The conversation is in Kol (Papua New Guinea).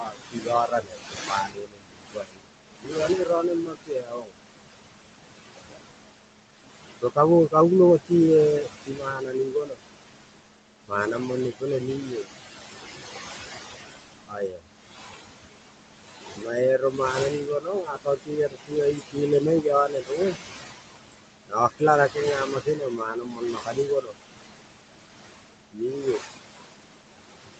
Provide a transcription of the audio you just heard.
ti ga rone ma pa le lelve ipa el, muge banoi rone mampe-a aong-a, ko-ka muge ka gulo gonti-e mana ning gonong mana mone peleng ning iong, oia mange rong nana ning gonong atonte ere tema iteleneng geong anong rong o-e, nang kakelang kenama keniong mana mana ka-ing gonong, ning iong,